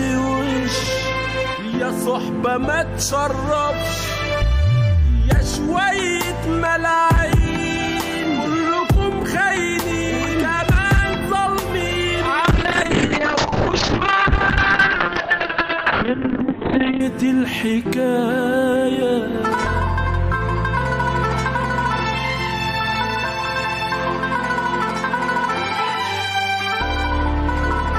وش يا صحبة ما تشربش يا شوية ملاعين كلكم خاينين كمان ظالمين عليا ومش معايا خلصت الحكاية